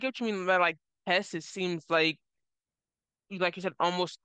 get what you mean by like tests. It seems like like you said, almost